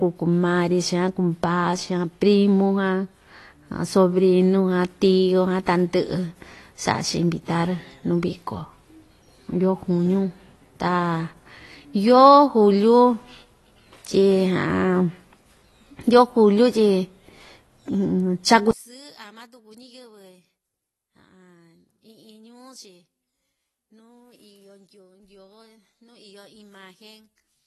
kuu kumari‑chi kumpaa‑chi primu sobriñu tio tandɨꞌɨ saꞌa‑chi invitar nuu viko yoo juñu ta yoo juliu tyi yoo juliu tyi cha kusɨɨ ama tuku ñiyɨvɨ iin iin ñuu‑chi nuu iyo ndyoo ndyoo nuu iyo imagen.